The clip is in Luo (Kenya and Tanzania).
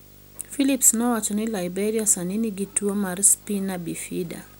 Philips nowacho ni Liberia sani nigi tuwo mar spina bifida.